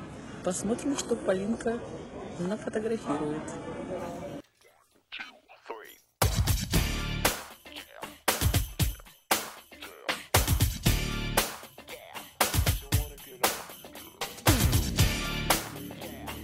Посмотрим, что Полинка нафотографирует.